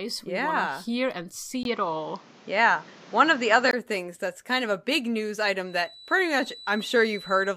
we yeah. want to hear and see it all. Yeah. One of the other things that's kind of a big news item that pretty much I'm sure you've heard of